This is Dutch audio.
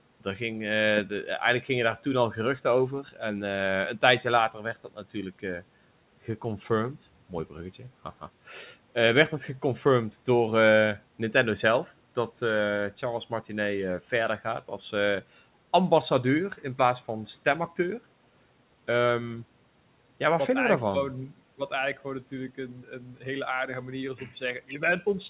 Daar ging, uh, eigenlijk gingen daar toen al geruchten over. En eh, een tijdje later werd dat natuurlijk uh, geconfirmed. Mooi bruggetje. Haha. werd dat geconfirmed door Nintendo zelf. Dat Charles Martinet verder gaat als ambassadeur in plaats van stemacteur. Ehm, ja, wat, vinden we daarvan? wat eigenlijk gewoon natuurlijk een, een hele aardige manier is om te zeggen... Je bent